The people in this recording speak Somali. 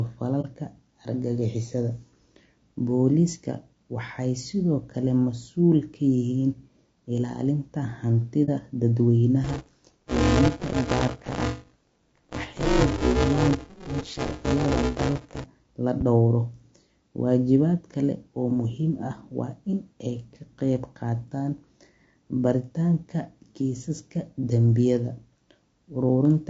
ar gagixisada, ilaalinta daqalaha, in sharciga la dooro, baritanka kesiska danbiyada,